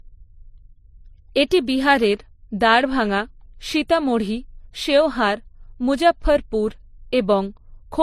এটি বিহারের দ্বারভাঙা, সীতামঢ়ী, শেওহার, মুজফ্ফরপুর এবং